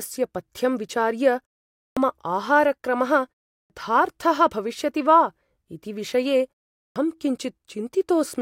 पथ्यं विचार्य, मम आहारक्रमः यथार्थः भविष्यति वा इति विषये अहं किञ्चित् चिन्तितोस्मि ।